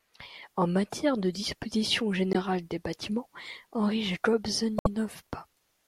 En matière de disposition générale des bâtiments, Henri Jacobs n’innove pas.